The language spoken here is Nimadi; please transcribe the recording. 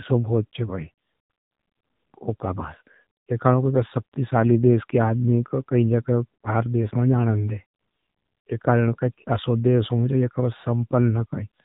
उसक्ति साली देश की आदमी को कही जाकर भार देश में जानन दे। एकारण कही, असो देश होंगे जाकर बस संपल नहीं कही,